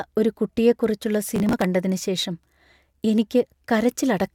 ഒരു കുട്ടിയെക്കുറിച്ചുള്ള സിനിമ കണ്ടതിന് ശേഷം എനിക്ക് കരച്ചില്‍